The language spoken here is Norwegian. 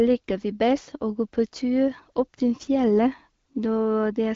liker vi best å gå på tur opp til fjellet når det